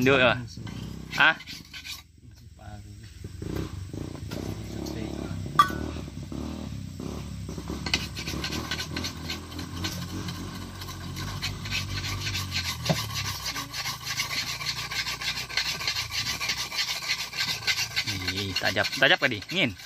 Induk ya. Ah. lagi tajap, tajap kali, ngin.